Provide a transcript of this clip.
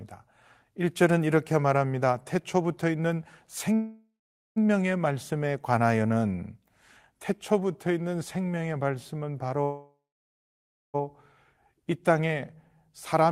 1절은 이렇게 말합니다. 태초부터 있는 생명의 말씀에 관하여는 태초부터 있는 생명의 말씀은 바로 이 땅에 사람이